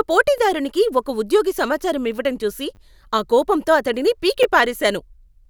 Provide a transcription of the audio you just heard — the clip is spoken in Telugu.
పోటీదారునికి ఒక ఉద్యోగి సమాచారం ఇవ్వటం చూసి, ఆ కోపంతో అతడిని పీకిపారేసాను.